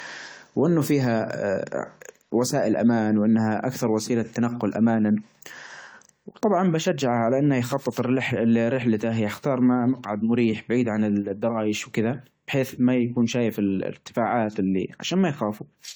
وأنه فيها وسائل أمان وأنها أكثر وسيلة تنقل أماناً، وطبعا بشجعه على أنه يخطط لرح-لرحلته يختار مقعد مريح بعيد عن الدرايش وكدا بحيث ما يكون شايف الارتفاعات اللي عشان ما يخاف.